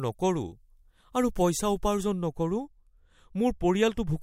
নকৰো আৰু পইচা উপাৰ্জন নকৰো, মোৰ পৰিয়ালটো